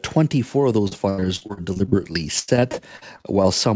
24 of those fires were deliberately set, while some